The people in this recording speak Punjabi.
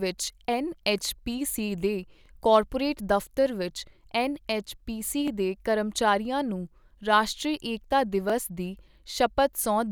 ਵਿੱਚ ਐੱਨਐੱਚਪੀਸੀ ਦੇ ਕੋਰਪੋਰੇਟ ਦਫਤਰ ਵਿੱਚ ਐੱਨਐੱਚਪੀਸੀ ਦੇ ਕਰਮਚਾਰੀਆਂ ਨੂੰ ਰਾਸ਼ਟਰੀ ਏਕਤਾ ਦਿਵਸ ਦੀ ਸ਼ਪਥ ਸਹੁੰ